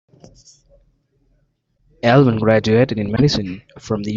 Alwan graduated in Medicine from the